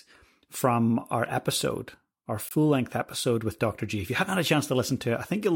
from our episode, our full length episode with Dr. G. If you haven't had a chance to listen to it, I think you'll